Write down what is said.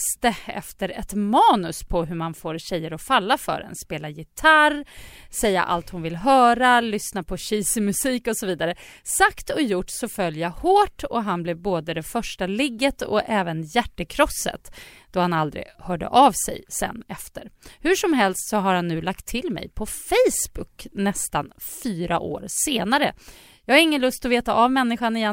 efter ett manus på hur man får tjejer att falla för en. Spela gitarr, säga allt hon vill höra, lyssna på cheesy musik och så vidare. Sagt och gjort så föll jag hårt och han blev både det första ligget och även hjärtekrosset då han aldrig hörde av sig sen efter. Hur som helst så har han nu lagt till mig på Facebook nästan fyra år senare. Jag har ingen lust att veta av människan